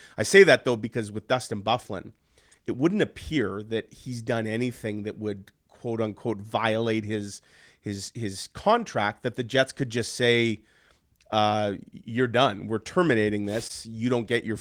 I say that though because with Dustin Byfuglien, it wouldn't appear that he's done anything that would quote unquote violate his his his contract that the Jets could just say uh, you're done. We're terminating this. You don't get your